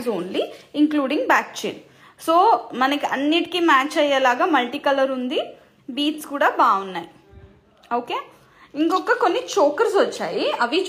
only including back chain so మనకి అన్నిటికీ match అయ్యేలాగా మల్టీ కలర్ ఉంది బీట్స్ కూడా బాగున్నాయి ఓకే ఇంకొక కొన్ని చోకర్స్ వచ్చాయి అవి